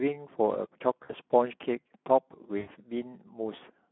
for a Chocolate Sponge Cake Topped with Mint Mousse